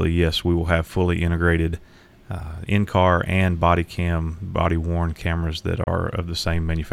yes, we will have fully integrated uh, in car and body cam, body worn cameras that are of the same